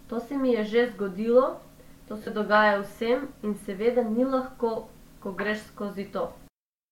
To se mi je že zgodilo, to se dogaja vsem in seveda ni lahko, ko greš skozi to.